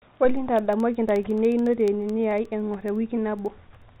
olly ntadamuaki ntarikini einoto e nini aai eng'or e wiki nabo